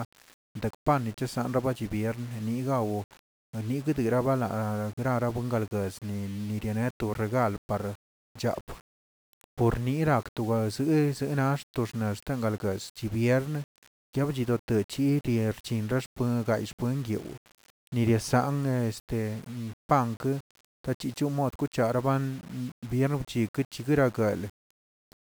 dekpani chesanraba yibiern nigaw nigdira bala ragrara buen gañgues ne. nereto regal, cahp pornira chaktwezi guzinax toxnex xten bguezch chibiernə chaldidi chirie xchinwi oue gax puen yoo, nierasangə este pankə tachicho mod kwcharaba birn bchi guchikeragalə,